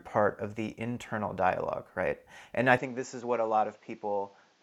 part of the internal dialogue right and i think this is what a lot of people